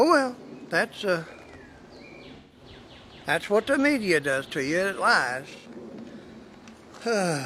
well, that's uh, that's what the media does to you. It lies. well,